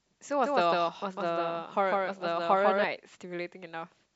so was the h~ was the horr~ was the horror night stimulating enough